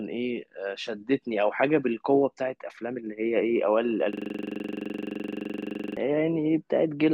ايه آه، شدتني او حاجه بالقوه بتاعت افلام اللي هي ايه اوائل الالفينات هي يعني ايه بتاعت جيلنا